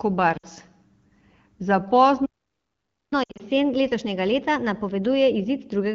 Eskobars za pozno jesen letošnjega leta napoveduje izid drugega